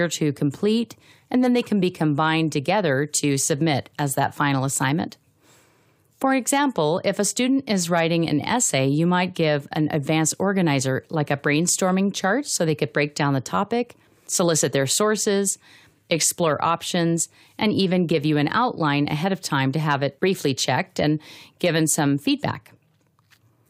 to complete, and then they can be combined together to submit as that final assignment. For example, if a student is writing an essay, you might give an advanced organizer like a brainstorming chart so they could break down the topic, solicit their sources, explore options, and even give you an outline ahead of time to have it briefly checked and given some feedback.